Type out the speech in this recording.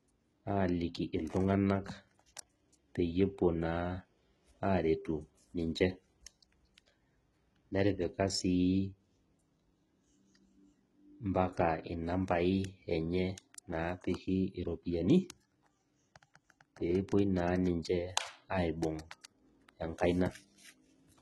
aliki iltunganak peyie epuo naa aretu ninche , netipika sii impaka inambai enye napiki iropiyiani pepuoi naa ninche aibung enkaina.